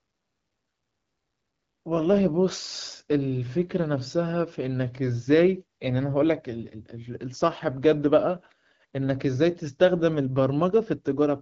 والله بص الفكرة نفسها في انك ازاي يعني انا هقولك ال- ال- ال- الصح بجد بقى انك ازاي تستخدم البرمجة في التجارة